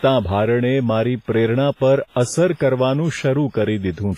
ભારણે મારી પ્રેરણા પર અસર કરવાનું શરૂ કરી દીધું